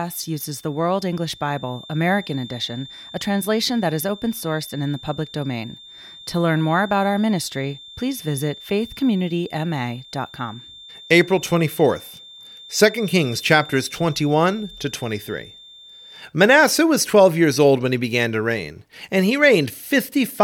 uses the World English Bible, American Edition, a translation that is open source and in the public domain. To learn more about our ministry, please visit faithcommunityma.com. April 24th, 2 Kings chapters 21 to 23. Manasseh was 12 years old when he began to reign, and he reigned 55